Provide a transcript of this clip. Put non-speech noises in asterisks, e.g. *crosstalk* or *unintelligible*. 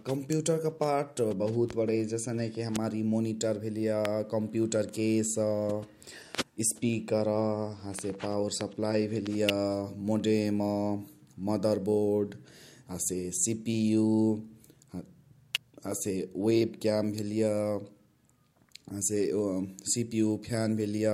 कम्पुटरक पार्त बहुत बणै जसने कि हमार इ मोनिटोर भेलिय, कम्पुटरा केस, *noise* स्पिकरा । हसे *noise* पावर सप्प्लाई भेलिय, इअ मोडेम्, मदर बोर्द्, हसे सिपियु । *unintelligible* हसे वेब क्याम भेलिय । हसे सिपियु फ्यान भेलिय